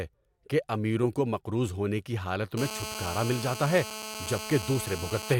کہ امیروں کو مقروض ہونے کی حالت میں چھٹکارا مل جاتا ہے جبکہ دوسرے بھگتتے